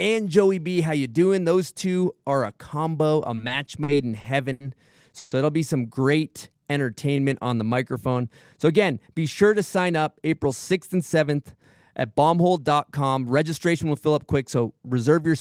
and Joey B. How you doing? Those two are a combo, a match made in heaven. So it'll be some great entertainment on the microphone. So, again, be sure to sign up April 6th and 7th at bombhole.com. Registration will fill up quick, so reserve your